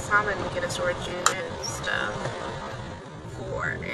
some and get a storage unit and stuff for